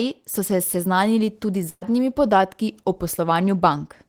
so se seznanili tudi z zadnjimi podatki o poslovanju bank.